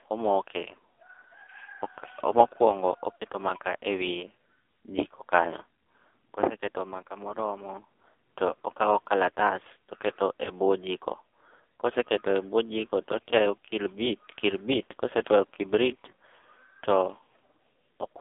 omoke, mokuongo oketo maaka e wiye e jiko kanyo, koseketo maaka moromo to okawo kalatas to oketo e bwo jiko to otiayo kibri to kosetiayo kibrit tio